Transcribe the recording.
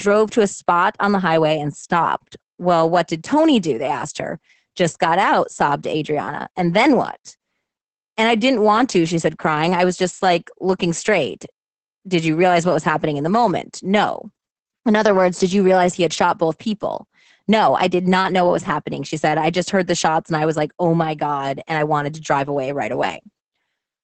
drove to a spot on the highway and stopped. Well, what did Tony do? They asked her. Just got out, sobbed Adriana. And then what? And I didn't want to, she said, crying. I was just like looking straight. Did you realize what was happening in the moment? No. In other words, did you realize he had shot both people? No, I did not know what was happening. She said, I just heard the shots and I was like, oh my God. And I wanted to drive away right away.